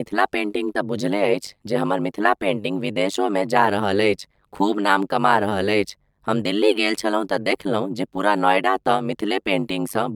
Mithila painting तँ बुझले अछि जे हमर मिथिला पेंटिङ्ग विदेशोमे जा रहल अछि, खूब नाम कमा रहल अछि, हम दिल्ली गेल छलहुँ तँ देखलहुँ जे पूरा नॉएडा तँ मिथिले पेंटिङ्गसंँ